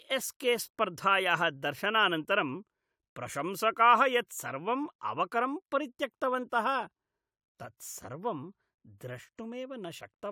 CSK. स्पर्धायाः दर्शनानन्तरं प्रशंसकाः यत् सर्वम् अवकरं परित्यक्तवन्तः, तत् सर्वं द्रष्टुमेव न शक्तवान्।